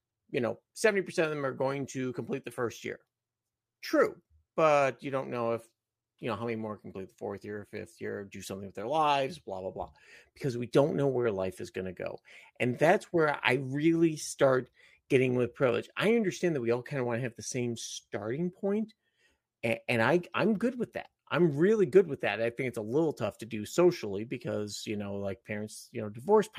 you know, 70% of them are going to complete the first year. True. But you don't know if, you know, how many more complete the fourth year, fifth year, do something with their lives, blah, blah, blah, because we don't know where life is going to go. And that's where I really start getting with privilege. I understand that we all kind of want to have the same starting point, and, and I I'm good with that. I'm really good with that. I think it's a little tough to do socially because you know, like parents, you know, divorced